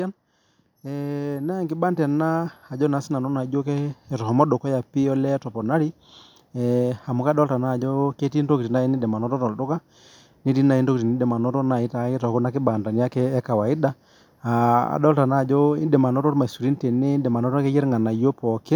Nee ekibanda ena ajo naa sinanu naijo eshomo dukuya pi olee etoponari. Eh amu, kadolita naa ajo ketii intokitin nidim naaji anoto tolduka netii intokitin nidim naaji anoto tokuna kibandani ake, ekawaida. Ah kadolita naa ajo idim anoto irmaisurin tene wueji naa idim anoto akeyie irnganayio pookin,